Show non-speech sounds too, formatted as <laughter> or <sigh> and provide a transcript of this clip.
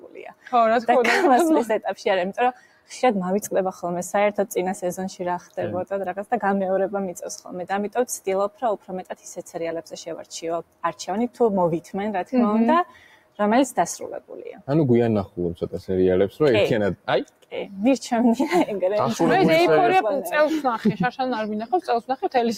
ხო, რა თქმა უნდა, მასის ეტაპში არის, იმიტომ რომ ხშირად მავიწყდება ხოლმე საერთოდ წინა სეზონში რა ხდებოდა რაღაც და გამეორება მიწევს ხოლმე. და ამიტომ ვცდილობ რა უფრო მეტად ისეთ სერიალებზე შევარჩიო არჩევანი თუ მოვითმენ, რა თქმა უნდა. აჰა რომელიც დასრულებულია. ანუ გვიან ნახულობ ცოტა სერიალებს რო ერთიანად აი კი მირჩემდია <laughs> ეგრე. მე რეიფორია წელს ნახე, შაშან არ მინახავ, წელს ნახე თელი